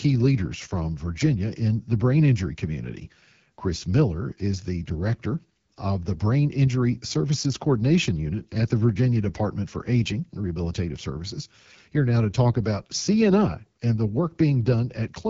key leaders from Virginia in the brain injury community. Chris Miller is the director of the Brain Injury Services Coordination Unit at the Virginia Department for Aging and Rehabilitative Services. Here now to talk about CNI and the work being done at